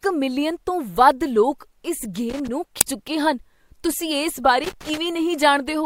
Million ਤੋਂ ਵੱਧ ਲੋਕ ਇਸ ਗੇਮ ਨੂੰ ਚੁੱਕੇ ਹਨ। ਤੁਸੀਂ ਇਸ ਬਾਰੇ ਕਿਵੇਂ ਨਹੀਂ ਜਾਣਦੇ ਹੋ?